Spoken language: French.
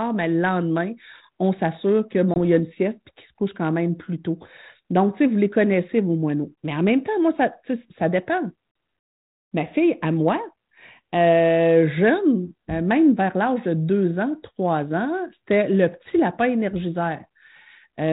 mais ben, le lendemain, on s'assure que bon, il y a une sieste et qu'ils se couchent quand même plus tôt. Donc, vous les connaissez, vos moineaux. Mais en même temps, moi, ça, ça dépend. Ma fille, à moi, euh, jeune, euh, même vers l'âge de deux ans, trois ans, c'était le petit lapin énergisaire.